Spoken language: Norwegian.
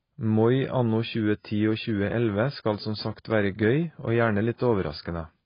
Moi anno 2010 og 2011 skal som sagt være gøy, og gjerne litt overraskende.